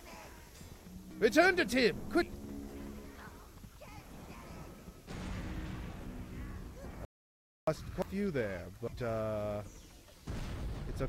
Return to Tim, quickly! lost quite few there, but uh, it's